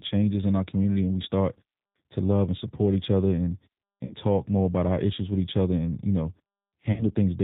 changes in our community and we start to love and support each other and talk more about our issues with each other and you know handle things